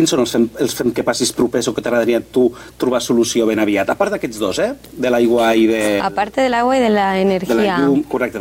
són els fem, els fem que passis propers o que agradaría tu trobar solució ben aviat? A part d'aquests dos, eh? De l'aigua i de... A part de l'aigua i de la energía. De la llum, correcte,